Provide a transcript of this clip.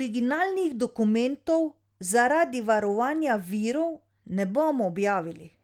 Originalnih dokumentov zaradi varovanja virov ne bomo objavili.